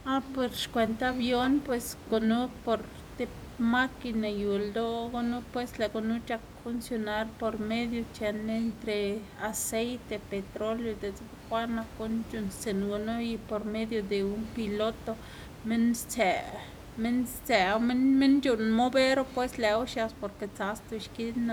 ah per xkwend avión pues gunu por tib makina yu ldoꞌ gunu pues lëꞌ gunu c̲h̲ak funcionar por medio c̲h̲en entre aceite, pertoleo diꞌtse bukwaꞌn nak guꞌn c̲h̲uꞌnnstiꞌn gunu y por medio de un piloto, minn stsëꞌ, minn stsëꞌwu, minn minn c̲h̲uꞌnn moveru pues lëꞌwu xias porque tsasdu xki